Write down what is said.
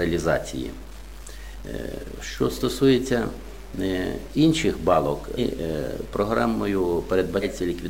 реалізації. Що стосується інших балок, ми програмою передбачається